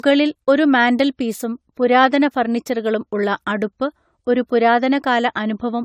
മുകളിൽ ഒരു മാൻ്റൽപീസും പുരാതന ഫർണിച്ചറുകളും ഉള്ള അടുപ്പ് ഒരു പുരാതന കാല അനുഭവം